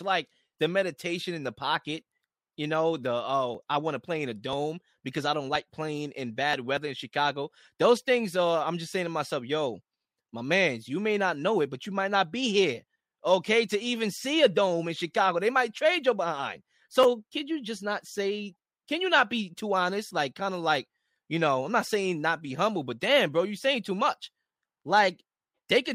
Like the meditation in the pocket, you know, the oh, I want to play in a dome because I don't like playing in bad weather in Chicago. Those things are, I'm just saying to myself, yo, my mans, you may not know it, but you might not be here, okay, to even see a dome in Chicago. They might trade you behind. So, could you just not say, can you not be too honest? Like, kind of like, you know, I'm not saying not be humble, but damn, bro, you saying too much. Like, they could